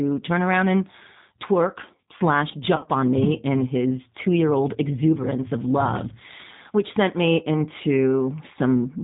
turn around and twerk slash jump on me in his two year old exuberance of love, which sent me into some